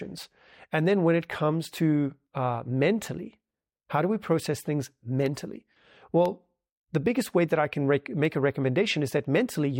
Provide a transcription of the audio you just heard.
And then when it comes to uh, mentally, how do we process things mentally? Well, the biggest way that I can rec- make a recommendation is that mentally you